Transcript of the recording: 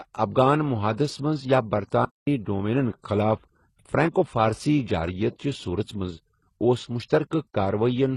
افغان معاہدس منٛز یا برطانوی ڈومینین خِلاف فرانکو فارسی جارحیت چہِ صوٗرژ منٛز اوس مُشترکہٕ کاروٲی ین